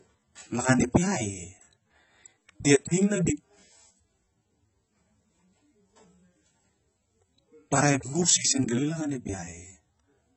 Lakan ep iahi dit parai ep nuh sai gali lakan ep iahi.